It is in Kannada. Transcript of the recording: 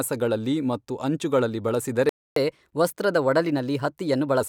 ವಿನ್ಯಾಸಗಳಲ್ಲಿ ಮತ್ತು ಅಂಚುಗಳಲ್ಲಿ ಬಳಸಿದರೆ, ವಸ್ತ್ರದ ಒಡಲಿನಲ್ಲಿ ಹತ್ತಿಯನ್ನು